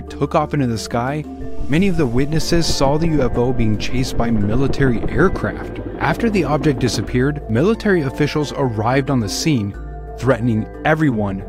took off into the sky, many of the witnesses saw the UFO being chased by military aircraft. After the object disappeared, military officials arrived on the scene, threatening everyone